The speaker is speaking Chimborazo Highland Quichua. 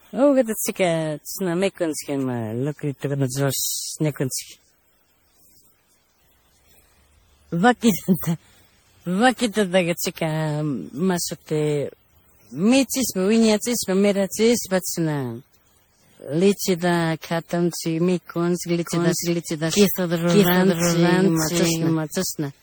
ovejata chika chishna mikunchik ima lucritoguna mikunchik, vaquitata, vaquitataka, chika mashuti michishpa, wiñachishpa mirachishpa chishna lecheta katuchik mikunchik, lechetapish quesota ruranchik ima chashna